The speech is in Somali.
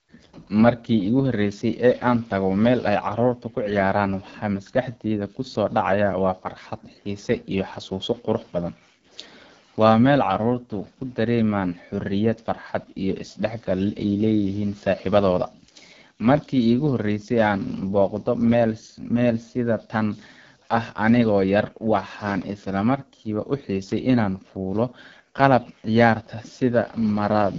Markii ugu horreysay ee aan tago meel ay carruurtu ku ciyaarayaan, waxa maskaxdayda ku soo dhacaya farxad, xiise, iyo xasuuso qurux badan. Waa meel carruurtu ku dareemaan xorriyad, farxad, iyo isdhexgal ay la leeyihiin saaxiibadood. Markii iigu horreysay inaan booqdo meel sida tan ah anigoo yar, waxaan isla markiiba u xiisay inaan fuulo qalabka ciyaarta sida marada